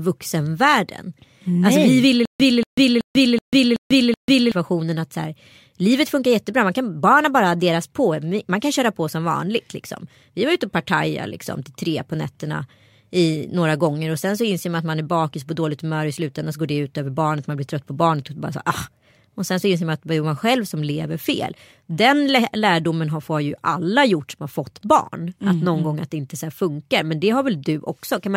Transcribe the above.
vuxenvärlden. Alltså vi ville ekvationen att så här, livet funkar jättebra. Man kan, barnen bara adderas på. Man kan köra på som vanligt. Liksom. Vi var ute och partajade liksom, till tre på nätterna i några gånger och sen så inser man att man är bakis på dåligt humör i slutändan så går det ut över barnet. Man blir trött på barnet. Och bara så, ah, och sen så inser man att det är man själv som lever fel. Den lärdomen har, har ju alla gjort som har fått barn. Mm. Att någon mm. gång att det inte så funkar. Men det har väl du också? Kan